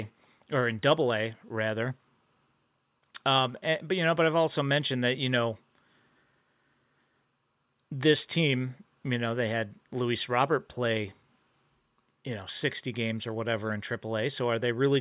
or in Double A rather um, and, eh, but you know, but I've also mentioned that you know this team, you know, they had Luis Robert play, you know, sixty games or whatever in AAA. So are they really